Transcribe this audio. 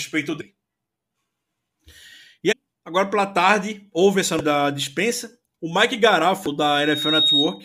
respeito dele. E agora pela tarde, houve essa da dispensa. O Mike Garafolo da NFL Network,